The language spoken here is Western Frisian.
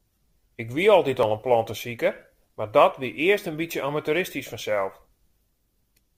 Ik wie altyd al in plantesiker, mar dat wie earst in bytsje amateuristysk fansels.